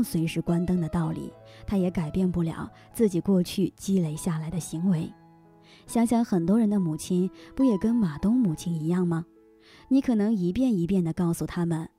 随时关灯的道理，他也改变不了自己过去积累下来的行为。”想想很多人的母亲不也跟马东母亲一样吗？你可能一遍一遍地告诉他们。